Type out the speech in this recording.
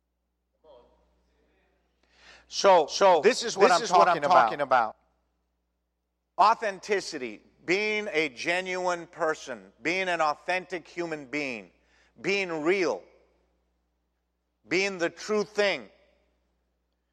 So, this is what I'm talking about authenticity, being a genuine person, being an authentic human being, being real, being the true thing.